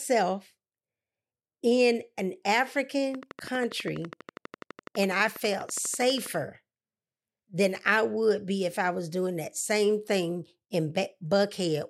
myself in an African country and I felt safer than I would be if I was doing that same thing in Buckhead,